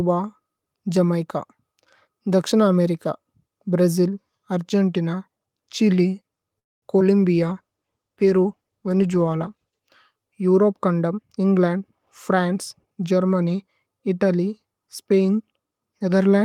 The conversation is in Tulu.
ജമൈച, ദക്ശിന America, Brazil. Argentina, Chile, Colombia, Peru, Venezuela. Europe കന്ദമ്, England, France, Germany, Italy. Spain, Netherlands,